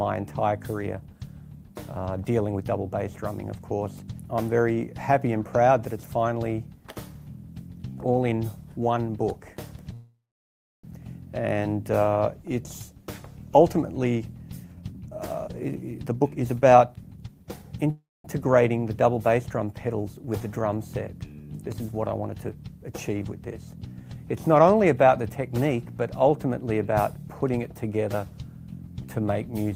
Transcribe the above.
my entire career, uh, dealing with double bass drumming, of course. I'm very happy and proud that it's finally all in one book. And uh, it's ultimately, uh, it, the book is about integrating the double bass drum pedals with the drum set. This is what I wanted to achieve with this. It's not only about the technique, but ultimately about putting it together to make music.